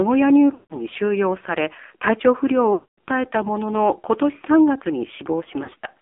古屋入に収容され体調不良訴えたものの今年3月に死亡しました